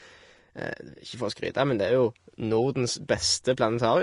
Ikke for å skryte, men det er jo Nordens beste planetarium.